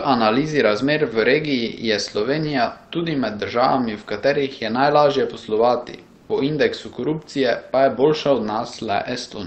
analizi razmer v regiji je Slovenija tudi med državami, v katerih je najlaže poslovati, po indeksu korupcije pa je boljša od nas le Estonija.